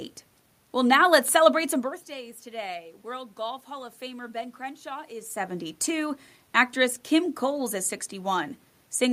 Well, now let's celebrate some birthdays today. World Golf Hall of Famer Ben Crenshaw is 72. Actress Kim Coles is 61. Singer